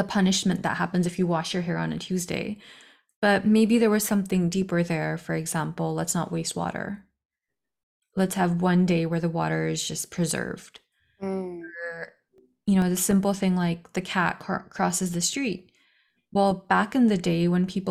punishment that happens if you wash your hair on a Tuesday, but maybe there was something deeper there. For example, let's not waste water. Let's have one day where the water is just preserved. Mm. Or, you know, the simple thing like the cat crosses the street. Well, back in the day when people